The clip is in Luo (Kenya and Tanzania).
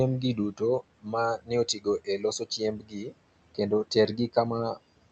chiembgi duto ma ne otigo e loso chiembgi, kendo tergi kama